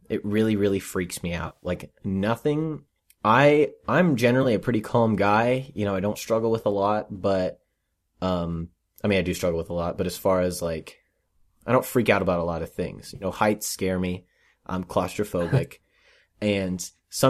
It really really freaks me out. Like nothing I I'm generally a pretty calm guy, you know, I don't struggle with a lot, but um I mean I do struggle with a lot, but as far as like I don't freak out about a lot of things. know, heights scare me. I'm claustrophobic. and